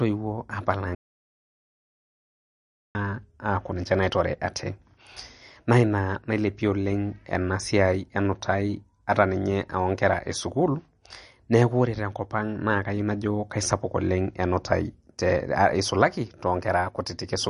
ntoiwuo apalaa aaku ninche naitore ate. Na ina nailepie oleng' enasiai enutai ata ninye onkera esukuul, neeku ore tenkop ang na kau najo kesapuk oleng enutai isulalki tonkera kutitik